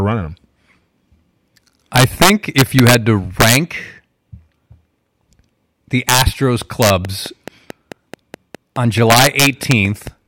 run in them. I think if you had to rank the Astros clubs on July 18th